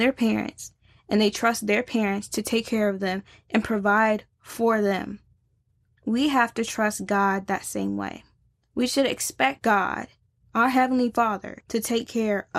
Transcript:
their parents and they trust their parents to take care of them and provide for them. We have to trust God that same way. We should expect God, our Heavenly Father, to take care